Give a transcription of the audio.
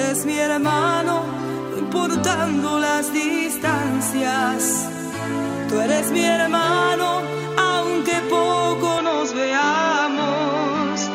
eres mi hermano, importando las distancias. Tú eres mi hermano, aunque poco nos veamos.